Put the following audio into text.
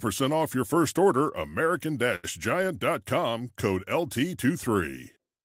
20% off your first order, american-giant.com, code LT23.